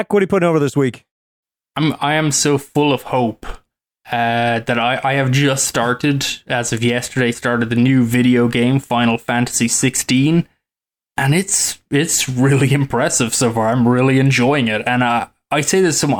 what are you putting over this week? I'm I am so full of hope. Uh, that I, I have just started, as of yesterday, started the new video game Final Fantasy 16 and it's it's really impressive so far. I'm really enjoying it, and uh, I say this some